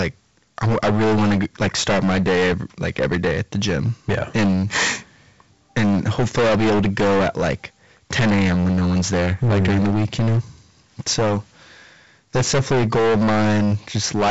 like I, really want to like start my day every, like every day at the gym. Yeah, and and hopefully I'll be able to go at like 10 a.m. when no one's there, mm-hmm. like during the week, you know. So that's definitely a goal of mine, just